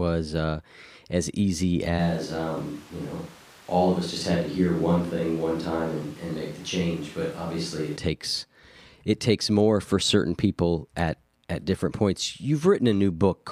was uh, as easy as um, you know all of us just had to hear one thing one time and, and make the change. But obviously, it takes it takes more for certain people at at different points, you've written a new book